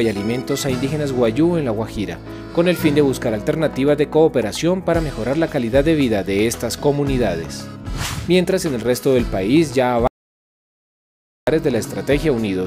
y alimentos a indígenas guayú en La Guajira, con el fin de buscar alternativas de cooperación para mejorar la calidad de vida de estas comunidades mientras en el resto del país ya avanza hogares de la Estrategia Unidos.